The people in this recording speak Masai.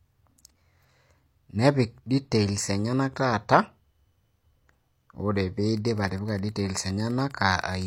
,nepik details enyenak taata, anaa